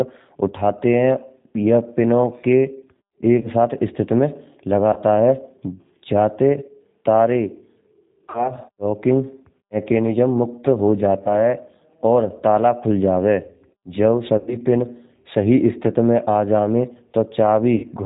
उठाते है या पिनों के एक साथ स्थित मा लगाता ह। जाते तारेण वॉकिंग मेकैनिज्म मुक्त हो जाता ह और ताला खुल जावे। जब सभी पिन सही स्थिति मा आ जामे तो चाबी